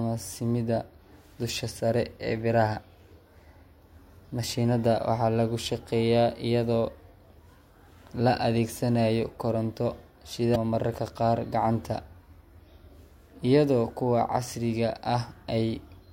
waxaa lagu shaqeeya ayado la adeegsanaayo shidaal koronta, kuwa casriga waxeey